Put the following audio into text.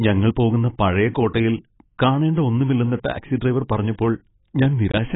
ഞങ്ങൾ പോകുന്ന പഴയ കോട്ടയിൽ കാണേണ്ട ഒന്നുമില്ലെന്ന് ടാക്സി ഡ്രൈവർ പറഞ്ഞപ്പോൾ ഞാൻ നിരാശനായി.